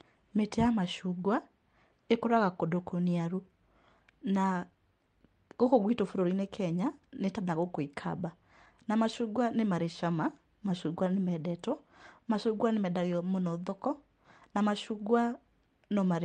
Mĩtĩ ya macungwa, ĩkũraga kũndũ kũniaru na gũkũ gwitũ bũrũri-inĩ Kenya, nĩ ta na gũkũ ikamba. Na macungwa nĩ marĩ cama, macungwa nĩ mendetwo, macungwa nĩ mendagio mũno thoko, na macungwa no marĩo